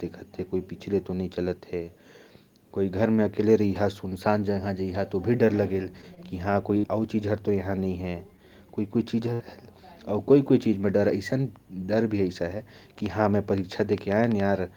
या कोई पशु आकर डर न दे। और अगर परीक्षा अच्छी नहीं गई, तब भी डर लगता है